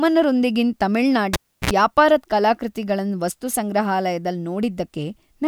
ರೋಮನ್ನರೊಂದಿಗಿನ್ ತಮಿಳುನಾಡ್ನ ವ್ಯಾಪಾರದ್ ಕಲಾಕೃತಿಗಳನ್ ವಸ್ತುಸಂಗ್ರಹಾಲಯದಲ್ ನೋಡಿದ್ದಕ್ಕೆ